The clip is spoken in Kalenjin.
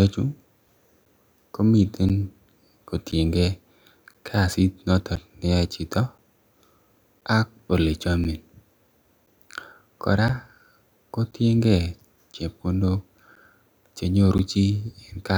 chu , komiten kotienge kasit noton neyae chito ak ole chame kora kotienge chebkondok chenyoru chi,